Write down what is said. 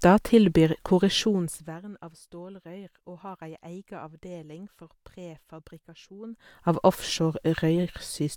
tilbyr korrosjonsvern av stålrøyr, og har ei eiga avdeling for prefabrikasjon av offshore røyrsystem.